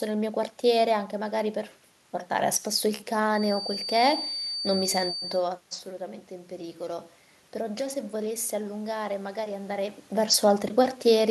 nel mio quartiere, anche magari per portare a spasso il cane o quel che è, non mi sento assolutamente in pericolo, però già se volessi allungare e magari andare verso altri quartieri...